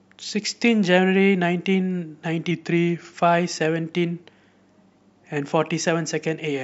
sixteen January nineteen ninety three five seventeen and forty seven second A